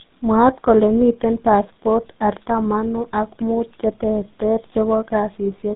Mwaat kole miten pasipot atamanu ak muut cheter chebo kasisiek